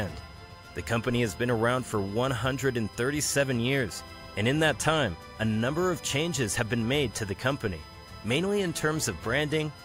The company has been around for 137 years, and in that time, a number of changes have been made to the company, mainly in terms of branding